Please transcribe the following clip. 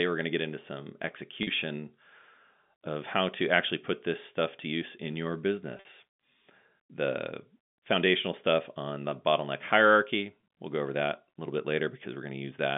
we're going to get into some execution of how to actually put this stuff to use in your business. The foundational stuff on the bottleneck hierarchy, we'll go over that a little bit later because we're going to use that